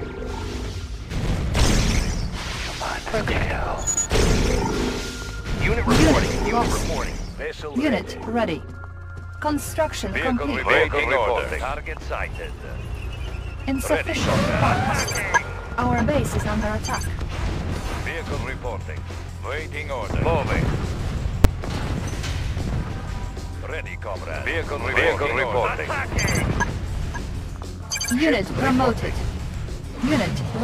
Come on, We're good. Now. Unit reporting. Unit, Unit reporting. Vessel Unit ready. ready. Construction Vehicle complete. Vehicle reporting. Target sighted. Insufficient. Ready, our base is under attack. Vehicle reporting. Waiting order. Moving. Ready, comrade. Vehicle, Vehicle reporting. Unit Ship promoted. Reporting. Unit